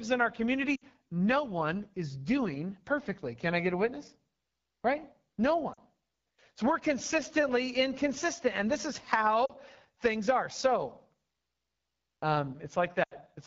lives in our community, no one is doing perfectly. Can I get a witness? Right? No one. So we're consistently inconsistent, and this is how things are. So um, it's like that. It's